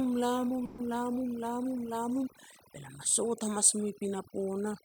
mum, la mum, la mum, la mum, la mum, be lam me sot hamas moa pinapo nah,